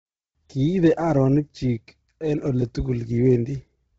kiibe aronik chich eng ole tugul kiwendi